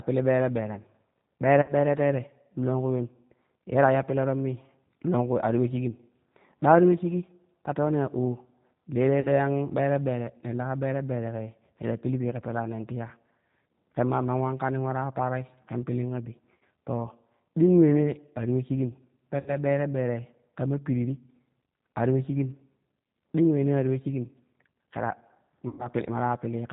pil ɓere ɓere. ɓere ɓere teere longku ulen ye a ta iya pilorom mi longku a ti ule shigim, ɗa ti we shigi ta tewani ya oo le te deyan ɓere ɓere ne leka ɓere ɓere ko ye ne ta pil bi ke pilan nen tiyasa ke ma man kanin ulara ya paroi ken pilin ka bi to ding ule nee a ti ule shigim pelle ɓere ɓerei kama piriti a ti ule shigim ding uleene a ti ule shigim ke ta ma ma ta ya pilii